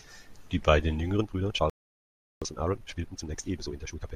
Die beiden jüngeren Brüder Charles und Aaron spielten zunächst ebenso in der Schulkapelle.